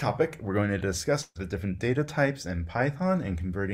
topic we're going to discuss are the different data types in Python and converting